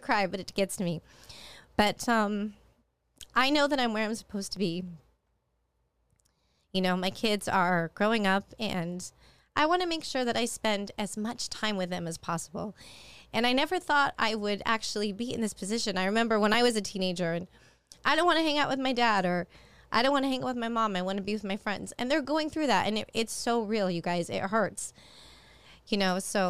cry, but it gets to me. But um, I know that I'm where I'm supposed to be you know, my kids are growing up and I want to make sure that I spend as much time with them as possible. And I never thought I would actually be in this position. I remember when I was a teenager and I don't want to hang out with my dad or I don't want to hang out with my mom. I want to be with my friends. And they're going through that and it, it's so real, you guys. It hurts. You know, so